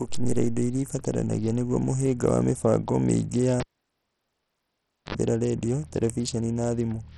Gũkinyĩra indo iria ibataranagia nĩguo mũhinga wa mĩbango mĩingĩ ya kũhũthĩra rendio, terebiceni, na thimũ.